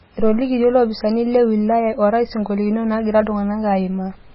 Otolikitio lopisaani lo wilaya orais ngolikinot naagira ltung'ana aimaa